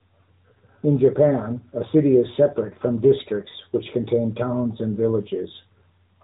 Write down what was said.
In Japan, a city is separate from districts, which contain towns and villages.